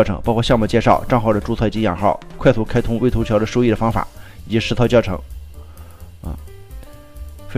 程，包括项目介绍、账号的注册及养号、快速开通微头条的收益的方法。以及实操教程，啊，非